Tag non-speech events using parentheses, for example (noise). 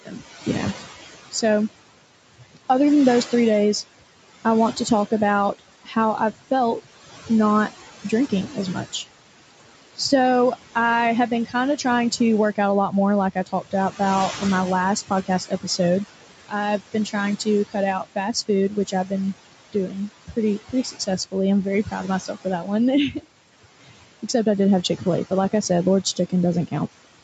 something, you know. So, other than those three days, I want to talk about how I've felt not drinking as much. So, I have been kind of trying to work out a lot more, like I talked about in my last podcast episode. I've been trying to cut out fast food, which I've been doing pretty pretty successfully. I'm very proud of myself for that one. (laughs) Except I did have Chick Fil A, but like I said, Lord's Chicken doesn't count.